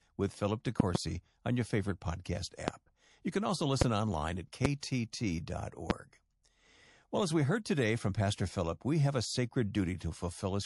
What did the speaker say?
with Philip De Courcy on your favorite podcast app. You can also listen online at ktt.org. Well, as we heard today from Pastor Philip, we have a sacred duty to fulfill as